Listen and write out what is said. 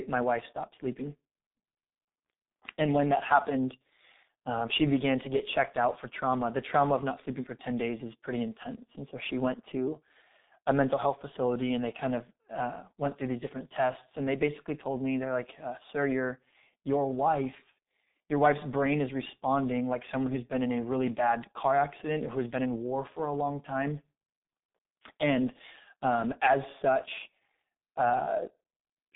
my wife stopped sleeping. And when that happened, um, she began to get checked out for trauma. The trauma of not sleeping for 10 days is pretty intense. And so she went to a mental health facility and they kind of uh, went through these different tests. And they basically told me, they're like, uh, sir, your, your wife, your wife's brain is responding like someone who's been in a really bad car accident or who's been in war for a long time. And um, as such, uh,